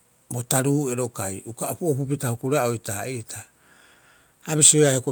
bo taruu'ero kai uka opu'opupita hukuroeaa oitaa'iita, a bisioeaa hioko'i